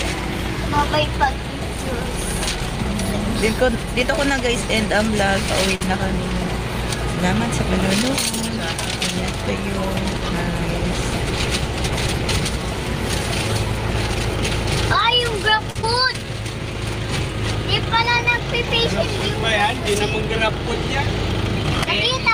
Mabay pag-pictures. Dito, dito ko na guys end ang vlog. Pauwi na kami. Salamat sa panonood. Ingat kayo.